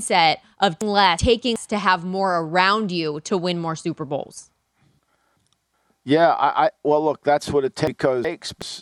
of taking less to have more around you to win more Super Bowls. Yeah, I, I well look, that's what it takes because